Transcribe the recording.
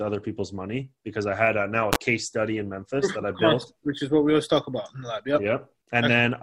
other people's money because I had a, now a case study in Memphis that I built, which is what we always talk about in the lab. Yep. yep. And then